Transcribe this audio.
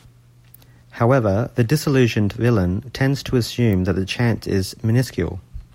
However, the disillusioned villain tends to assume that the chance is minuscule.